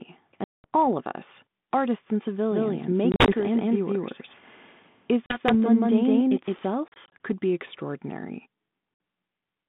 and all of us, artists and civilians, makers and viewers, is mundane itself could be extraordinary.